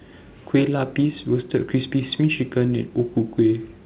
Kueh Lupis Roasted Crispy SPRING Chicken and O Ku Kueh